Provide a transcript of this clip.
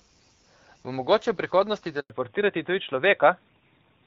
Bo mogoče v prihodnosti teleportirati tudi človeka?